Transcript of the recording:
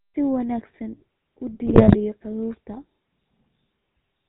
Si wanaagsan u daryeel carruurta